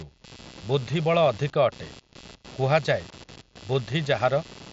ବୁଦ୍ଧିବଳ ଅଧିକ ଅଟେ, କୁହାଯାଏ, ବୁଦ୍ଧି ଯାହାର,